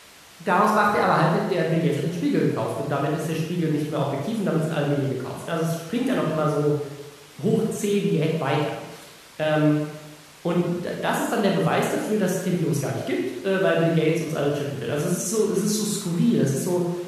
daraus macht er aber halt, der Bill Gates hat den Spiegel gekauft und damit ist der Spiegel nicht mehr objektiv und damit sind alle Medien gekauft. Also es springt ja noch immer so hoch 10 direkt weiter. Ähm, und das ist dann der Beweis dafür, dass es den Virus gar nicht gibt, äh, weil Bill Gates uns alle chippen will. Also es ist so, es ist so skurril, es ist so.